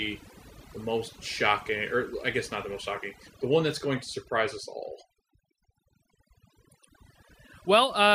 the most shocking, or I guess not the most shocking, the one that's going to surprise us all? Well, uh,